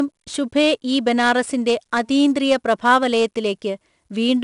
ശുഭെ ഇ ബനാറസിന്റെ അതീന്ദ്രിയ പ്രഭാവലയത്തിലേയ്ക്ക് വീണ്ടും